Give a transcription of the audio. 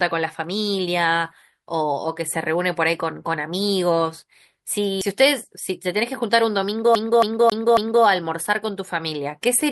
con la familia o, o que se reúne por ahí con, con amigos. Si, si ustedes, si te tenés que juntar un domingo a almorzar con tu familia, ¿qué